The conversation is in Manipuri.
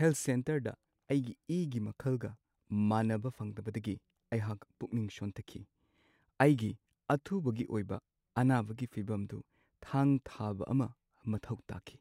ꯍꯦꯜꯊ ꯁꯦꯟꯇꯔꯗ ꯑꯩꯒꯤ ꯏꯒꯤ ꯃꯈꯜꯒ ꯃꯥꯟꯅꯕ ꯐꯪꯗꯕꯗꯒꯤ ꯑꯩꯍꯥꯛ ꯄꯨꯛꯅꯤꯡ ꯁꯣꯟꯊꯈꯤ꯫ ꯑꯩꯒꯤ ꯑꯊꯨꯕꯒꯤ ꯑꯣꯏꯕ ꯑꯅꯥꯕꯒꯤ ꯐꯤꯚꯝꯗꯨ ꯊꯥꯡ-ꯊꯥꯕ ꯑꯃ ꯃꯊꯧ ꯇꯥꯈꯤ꯫